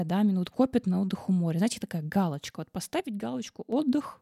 годами, ну вот копят на отдых у моря. Знаете, такая галочка. Вот поставить галочку «отдых